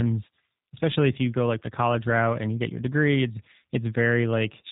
times especially if you go like the college route and you get your degree it's it's very like